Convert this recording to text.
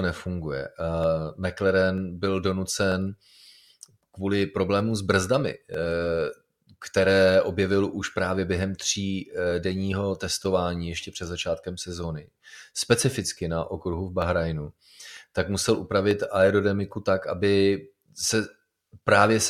nefunguje. McLaren byl donucen kvůli problému s brzdami které objevil už právě během tří eh, denního testování ještě před začátkem sezóny, specificky na okruhu v Bahrajnu, tak musel upravit aerodynamiku tak, aby se právě se